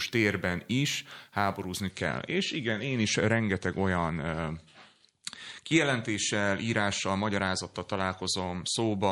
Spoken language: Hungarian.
térben is háborúzni kell. És igen, én is rengeteg olyan Kijelentéssel, írással, magyarázattal találkozom szóban,